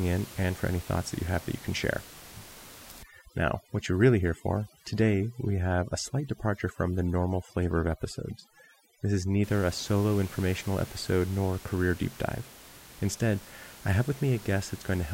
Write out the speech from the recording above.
in and for any thoughts that you have that you can share. Now, what you're really here for, today we have a slight departure from the normal flavor of episodes. This is neither a solo informational episode nor a career deep dive. Instead, I have with me a guest that's going to